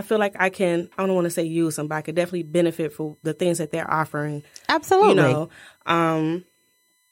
feel like I can, I don't want to say use them, but I could definitely benefit from the things that they're offering. Absolutely. You know, um,